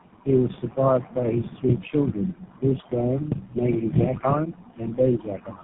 He was survived by his three children; Bruce Graham, Maggie Zackheim and Ben Zackheim.